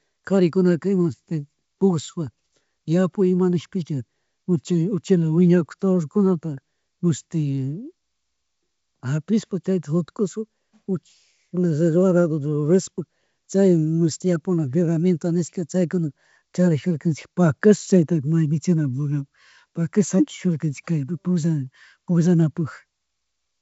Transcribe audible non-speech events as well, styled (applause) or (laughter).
karikuna (unintelligible) pullashpaka, yapuy nijika uchila wipakujika tzawarkunata mashti, japishpa chayta jututka uchila, arrado rurashjpa chay mashti yapuna herramienta nishka chaykunata charijanchik pakash chaytaka may michinamun, pakag shakirkadurkanchika kaya mincha pugllanapuja.